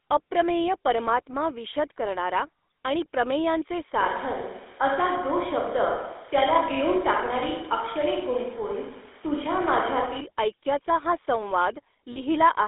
अप्रमेय परमात्मा विशद करणारा आणि प्रमेयांचे साधन असा जो शब्द त्याला गिळून टाकणारी अक्षरे गुंफ़ून तुझ्या माझ्यातील ऐक्याचा हा संवाद लिहिला